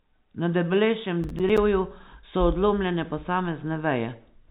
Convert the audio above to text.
Na debelejšem drevju so odlomljene posamezne veje.